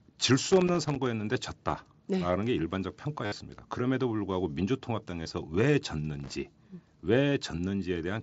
질 수 없는 선거였는데 졌다. 라는 네. 게 일반적 평가였습니다. 그럼에도 불구하고 민주통합당에서 왜 졌는지 왜 졌는지에 대한